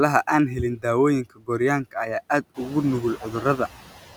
Xoolaha aan helin daawaynta gooryaanka ayaa aad ugu nugul cudurrada.